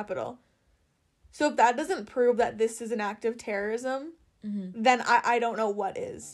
Capitol. So if that doesn't prove that this is an act of terrorism, mm-hmm. then I, I don't know what is.